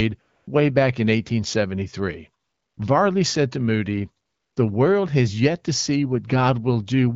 way back in 1873. Varley said to Moody, The world has yet to see what God will do